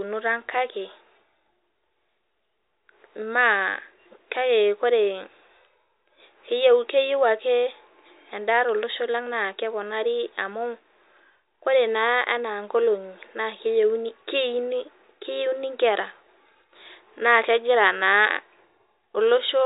yienoto aang kake keyieu ake endaa tolosho langa naore ena nkolongi leini nkera na